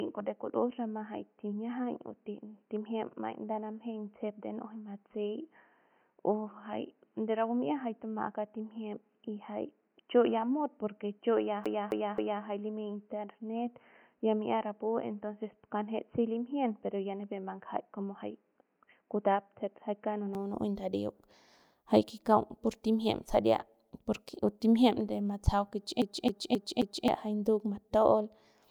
kute kul'us rama jay tiñiajañ p ti timjiem nda namjeng tsejep de nu'ujuñ matsey o jay de rapu mi'ia jay tuma'a kauk timjien y jay chu ya mut porque chu ya jay limy internet ya mi'ia rapu entonces pu kanjet si limjien pero ya nipep mbanjaik como jay kutap se kauk nunu nu'uey ndariu jay que kaung pur timjiem saria porque u timjiem de matsajau kichꞌijiñ jay ndung mata'aul